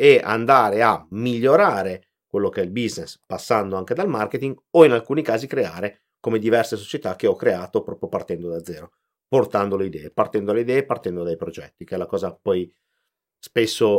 e andare a migliorare quello che è il business passando anche dal marketing o in alcuni casi creare come diverse società che ho creato proprio partendo da zero, portando le idee, partendo dalle idee, partendo dai progetti, che è la cosa poi spesso